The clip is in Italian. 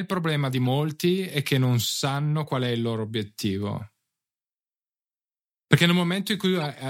il problema di molti è che non sanno qual è il loro obiettivo. Perché nel momento in cui eh,